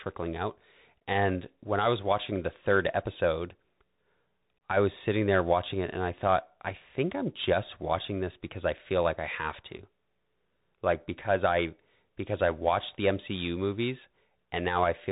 trickling out. And when I was watching the third episode, I was sitting there watching it and I thought, I think I'm just watching this because I feel like I have to. Like because I because I watched the MCU movies and now I feel